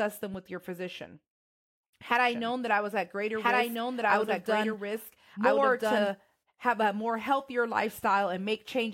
them with your physician. Had I known that I was at greater risk, I would have done more to have a more healthier lifestyle and make changes